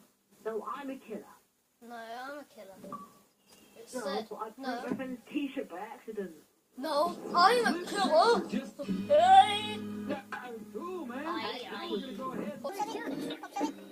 no. my friend's t-shirt by accident. No, I'm a killer. Hey! Cool, man. I, I... Pop shove it. Pop shove it.